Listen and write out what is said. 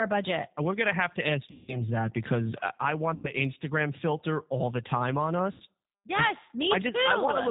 our budget? We're going to have to ask James that because I want Instagram filter all the time on us. Yes, like, me I too. Just, I want to